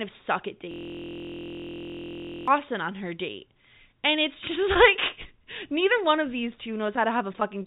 of suck at dating Dawson on her date. And it's just like neither one of these two knows how to have a fucking